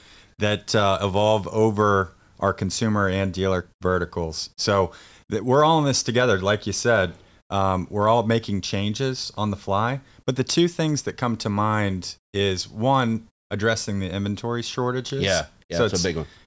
yeah. that uh, evolve over our consumer and dealer verticals. So that we're all in this together, like you said. Um, we're all making changes on the fly, but the two things that come to mind is one addressing the inventory shortages. Yeah, yeah, so it's, it's a big one.